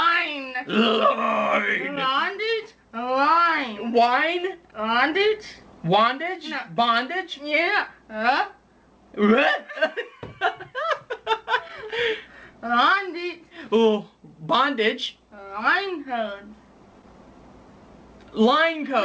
line. Line. Bondage. A line. Wine. Bondage. Bondage. No. Bondage. Yeah. Uh. Bondage. Oh, uh, bondage. Line codes. Line